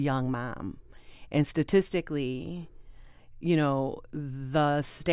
young mom. And statistically, you know, the stats